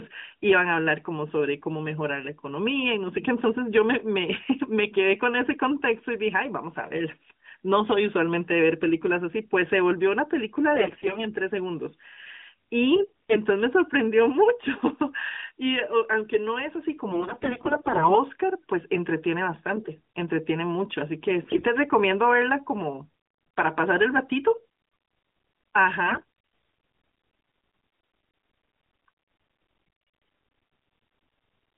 iban a hablar como sobre cómo mejorar la economía y no sé qué. Entonces yo me, me, me quedé con ese contexto y dije, ay, vamos a verla. No soy usualmente de ver películas así, pues se volvió una película de acción en tres segundos. Y entonces me sorprendió mucho. Y eh, o- aunque no es así como una película para Oscar, pues entretiene bastante, entretiene mucho. Así que sí te recomiendo verla como para pasar el ratito. Ajá.